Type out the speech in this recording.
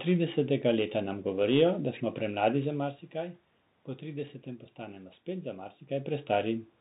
tridesetega leta nam govorijo, da smo premladi za marsikaj, po tridesetem postanemo spet za marsikaj prestari.